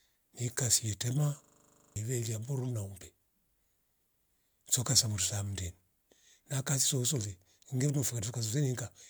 nikasie tema ilee lia mburu na ure soka samuru shamnde nakasosozole hungeru furitika zwenga